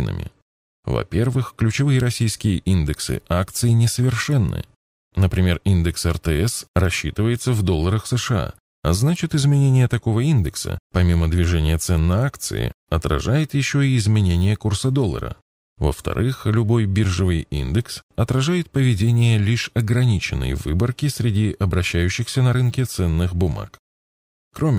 Во-первых, ключевые российские индексы акций несовершенны. Например, индекс РТС рассчитывается в долларах США, а значит изменение такого индекса, помимо движения цен на акции, отражает еще и изменение курса доллара. Во-вторых, любой биржевый индекс отражает поведение лишь ограниченной выборки среди обращающихся на рынке ценных бумаг. Кроме